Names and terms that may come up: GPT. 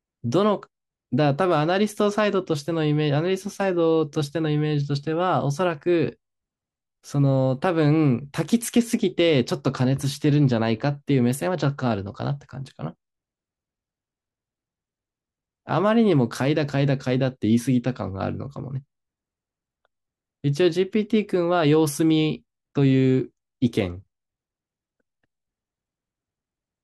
どの、だ多分アナリストサイドとしてのイメージ、アナリストサイドとしてのイメージとしては、おそらく、その、多分、焚き付けすぎて、ちょっと過熱してるんじゃないかっていう目線は若干あるのかなって感じかな。あまりにも買いだ買いだ買いだって言い過ぎた感があるのかもね。一応 GPT 君は様子見という意見